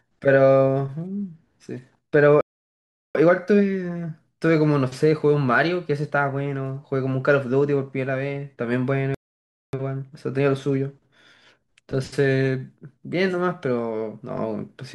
Pero, mm, sí. Pero igual tuve, tuve como, no sé, jugué un Mario, que ese estaba bueno. Jugué como un Call of Duty por primera vez, también bueno igual. Eso tenía lo suyo. Entonces, bien nomás, pero no, imposible